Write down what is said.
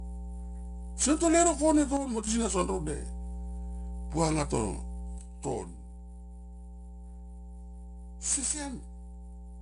seto leuro kone ton mo tina son ro ne puana ton sesiam